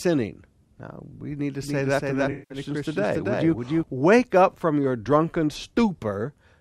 sinning? Now, we need to say that to many Christians today. Would you wake up from your drunken stupor